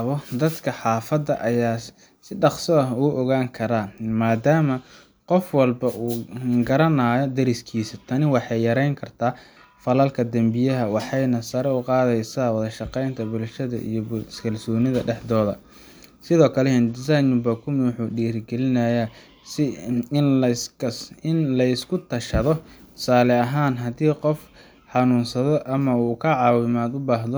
qabo, dadka xaafadda ayaa si dhakhso ah u ogaan kara, maadaama qof walba uu garanayo deriskiisa. Tani waxay yareyn kartaa falalka dambiyada, waxayna sare u qaadaysaa wada shaqeynta bulshada iyo kalsoonida dhexdooda. Sidoo kale, hindisaha Nyumba Kumi wuxuu dhiirrigeliyaa in la isku tashado. Tusaale ahaan, haddii qof xanuunsado ama uu caawimaad u baahdo,